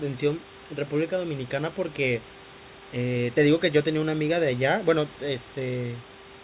atención República Dominicana porque eh, te digo que yo tenía una amiga de allá, bueno, este,